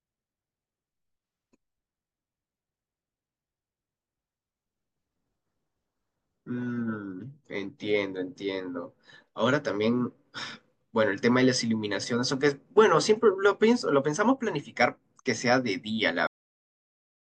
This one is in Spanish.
Mm, entiendo, entiendo. Ahora también, bueno, el tema de las iluminaciones, aunque, es- bueno, siempre lo pienso, lo pensamos planificar que sea de día, la